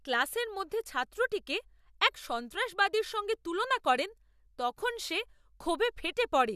ক্লাসের মধ্যে ছাত্রটিকে এক সন্ত্রাসবাদীর সঙ্গে তুলনা করেন, তখন সে ক্ষোভে ফেটে পড়ে।